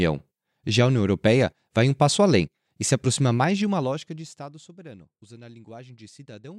união. Já a União Europeia vai um passo além e se aproxima mais de uma lógica de Estado soberano, usando a linguagem de cidadão